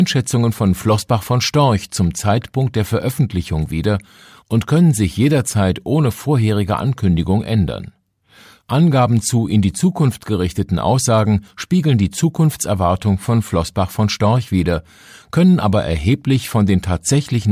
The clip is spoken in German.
Einschätzungen von Flossbach von Storch zum Zeitpunkt der Veröffentlichung wieder und können sich jederzeit ohne vorherige Ankündigung ändern. Angaben zu in die Zukunft gerichteten Aussagen spiegeln die Zukunftserwartung von Flossbach von Storch wider, können aber erheblich von den tatsächlichen